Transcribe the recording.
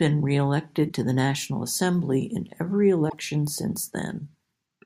been re-elected to the National Assembly in every election since then.